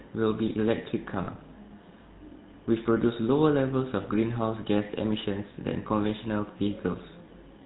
will be electric cars which produce lower levels of greenhouse gas emissions than conventional vehicles